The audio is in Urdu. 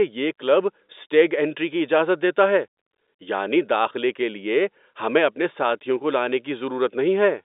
یہ کلب اسٹیگ اینٹری کی اجازت دیتا ہے؟ یعنی داخلے کے لیے ہمیں اپنے ساتھیوں کو لانے کی ضرورت نہیں ہے!